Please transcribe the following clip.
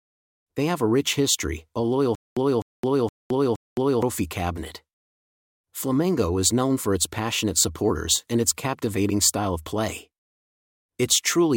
They have a rich history, a loyal trophy cabinet. Flamengo is known for its passionate supporters and its captivating style of play. It's truly